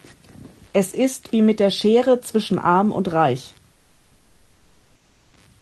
Es ist wie mit der Schere zwischen arm und reich.